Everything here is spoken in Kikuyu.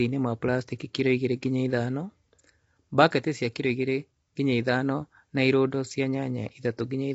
ma plastĩki kilo 2-5,baketi cia kilo 2-5 na irũndo cia nyanya 3-5